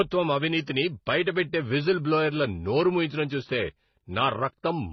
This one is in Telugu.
ప్రభుత్వం అవినీతిని బయట పెట్టే విజిల్ బ్లోయర్ల నోరు మూయించడం చూస్తే నా రక్తం